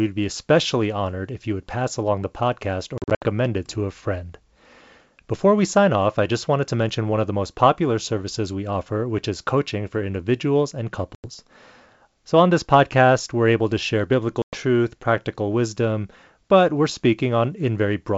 we'd be especially honored if you would pass along the podcast or recommend it to a friend. Before we sign off, I just wanted to mention one of the most popular services we offer, which is coaching for individuals and couples. So, on this podcast, we're able to share biblical truth, practical wisdom, but we're speaking on in very broad